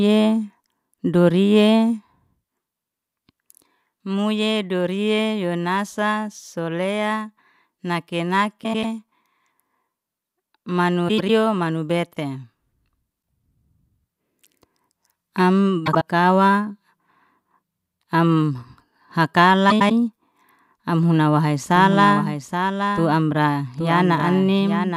duriye muye duriye yonasa solea nake nake manurio manubete, am bakawa am hakalay am hunai wahai sala tu amra yana anim,